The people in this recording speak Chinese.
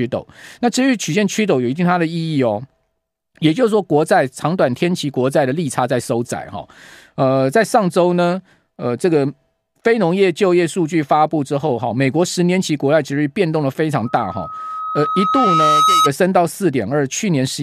陡。那值率曲线趋陡有一定它的意义哦，也就是说国债长短天期国债的利差在收窄哈。呃，在上周呢，呃，这个。非农业就业数据发布之后，哈，美国十年期国债利率变动的非常大，哈，呃，一度呢，这个升到四点二，去年十